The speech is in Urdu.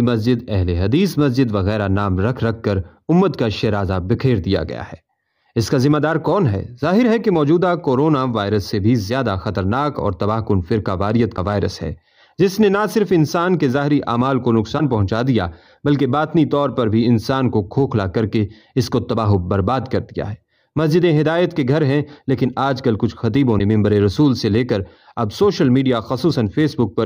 مسجد اہل حدیث مسجد وغیرہ نام رکھ رکھ کر امت کا شیرازہ بکھیر دیا گیا ہے اس کا ذمہ دار کون ہے ظاہر ہے کہ موجودہ کورونا وائرس سے بھی زیادہ خطرناک اور تباہ کن فرقہ واریت کا وائرس ہے جس نے نہ صرف انسان کے ظاہری اعمال کو نقصان پہنچا دیا بلکہ باطنی طور پر بھی انسان کو کھوکھلا کر کے اس کو تباہ و برباد کر دیا ہے مسجد ہدایت کے گھر ہیں لیکن آج کل کچھ خطیبوں ممبر رسول سے لے کر اب سوشل میڈیا خصوصاً فیس بک پر